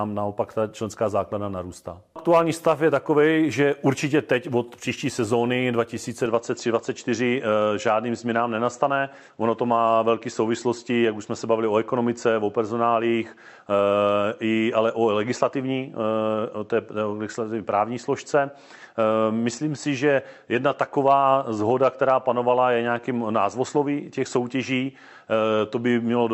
nám naopak ta členská základna narůstá aktuální stav je takový, že určitě teď od příští sezóny 2023-2024 eh, žádným změnám nenastane. Ono to má velké souvislosti, jak už jsme se bavili o ekonomice, o personálích, eh, i, ale o legislativní, eh, o té legislativní právní složce. Ehm, myslím si, že jedna taková zhoda, která panovala, je nějakým názvosloví těch soutěží. Ehm, to by mělo